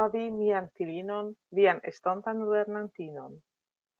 al vi mian filinon, vian estontan lernantinon.